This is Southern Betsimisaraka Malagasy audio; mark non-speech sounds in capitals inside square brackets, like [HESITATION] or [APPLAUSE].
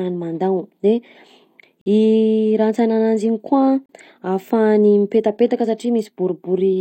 mandagno, de [HESITATION] rantsana ananjy iny koa ahafahany mipetapetaka satria misy boribory